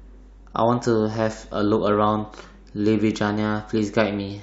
I want to Have A Look around Ljubljana Please Guide Me